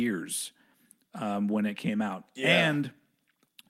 years um, when it came out, yeah. and